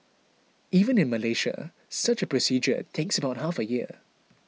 even in Malaysia such a procedure takes about half a year